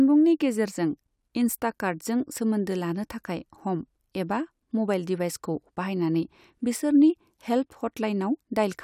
जानबुंनि गेजेरजों इनस्टाकार्टजों सोमोन्दो लानो थाखाय, ह'म एबा म'बाइल डिभाइसखौ बाहायनानै बिसोरनि हेल्प हटलाइनाव डायेल